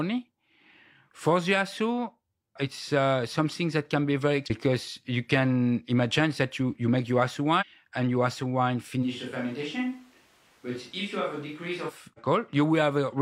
For the Aszú, it's uh, something that can be very because you can imagine that you, you make your Aszú wine and your Aszú wine finish the fermentation. But if you have a decrease of alcohol, you will have a